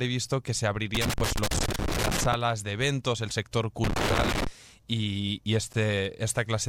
previsto que se abrirían pues los las salas de eventos el sector cultural y, este esta clase